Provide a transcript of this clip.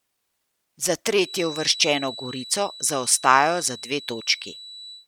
Za tretjeuvrščeno Gorico zaostajajo za dve točki.